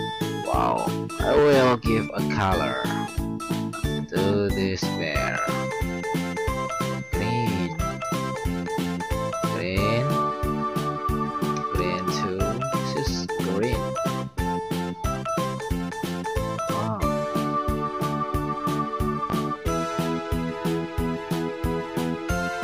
Wow, I will give a color to this bear.